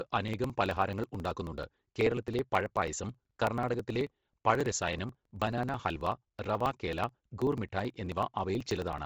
അനേകം പലഹാരങ്ങൾ ഉണ്ടാക്കുന്നുണ്ട്, കേരളത്തിലെ പഴപ്പായസം, കർണ്ണാടകത്തിലെ പഴരസായനം, ബനാനാഹൽവാ, റവാ കേല, ഗൂർ മിട്ടായ് എന്നിവ അവയിൽച്ചിലതാണ്.